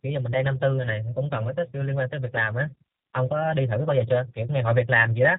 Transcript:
kiểu giờ mình đang năm tư rồi này mình cũng cần mấy cái kiểu liên quan tới việc làm á ông có đi thử bao giờ chưa kiểu ngày hội việc làm gì đó